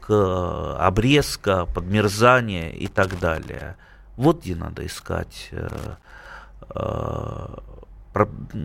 э, обрезка, подмерзание и так далее. Вот где надо искать э, э, про,